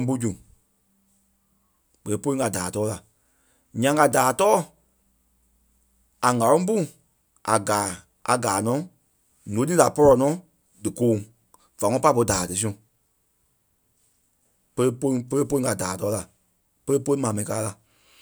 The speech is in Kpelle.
pú zu. Berei póni a daai tɔɔ la. Nyaŋ a daai tɔɔ a ŋ̀áloŋ pú a gaa a gaa nɔ ǹúu ti da pɔlɔ nɔ dí kɔɔ̂ŋ va ŋɔnɔ pa polu daai ti su. Pere poŋ pere poŋ a daai tɔɔ la. Pere poŋ ma mɛni kaa la.